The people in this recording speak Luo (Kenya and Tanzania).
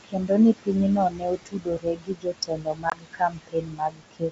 kendo ni piny no ne otudore gi jotelo mag kampen mag ker